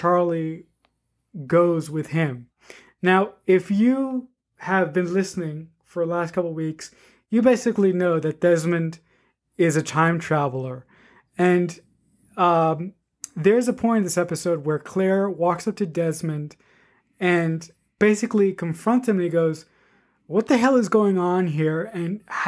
Charlie goes with him. Now, if you have been listening for the last couple weeks, you basically know that Desmond is a time traveler. And um, there's a point in this episode where Claire walks up to Desmond and basically confronts him and he goes, what the hell is going on here and how